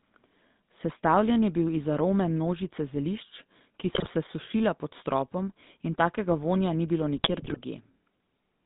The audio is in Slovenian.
Sestavljen je bil iz arome množice zelišč, ki so se sušila pod stropom, in takega vonja ni bilo nikjer drugje.